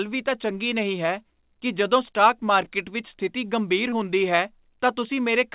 ਵੀ ਤਾਂ ਚੰਗੀ ਨਹੀਂ ਹੈ ਕਿ ਜਦੋਂ ਸਟਾਕ ਮਾਰਕੀਟ ਵਿੱਚ ਸਥਿਤੀ ਗੰਭੀਰ ਹੁੰਦੀ ਹੈ ਤਾਂ ਤੁਸੀਂ ਮੇਰੇ